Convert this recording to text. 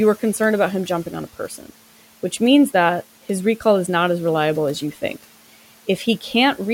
are concerned about him jumping on a person, which means that his recall is not as reliable as you think. If he can't